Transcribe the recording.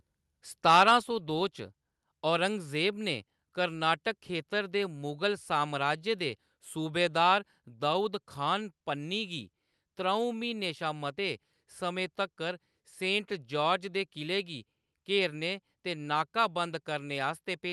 सतारां सौ दो च औरंगजेब ने कर्नाटक खेतर दे मुगल सामराज्य दे सूबेदार दाऊद खान पन्नी गी त्र'ऊं म्हीनें शा मते समें तक्कर सेंट जार्ज दे क़िले गी घेरने ते नाकाबंद करने आस्तै